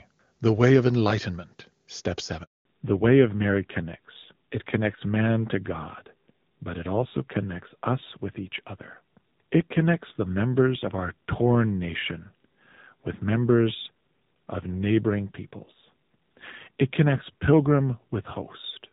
The Way of Enlightenment, Step 7. The Way of Mary connects. It connects man to God, but it also connects us with each other. It connects the members of our torn nation with members of neighboring peoples. It connects pilgrim with host.